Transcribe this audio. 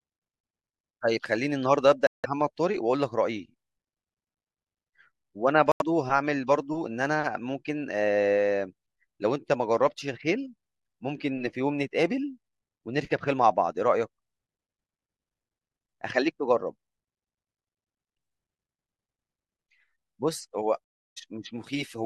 طيب خليني النهارده ابدا لمحمد طارق واقول لك رايي وانا برضو هعمل برضو ان انا ممكن آه لو انت ما جربتش الخيل ممكن في يوم نتقابل ونركب خيل مع بعض ايه رايك اخليك تجرب بص هو مش مخيف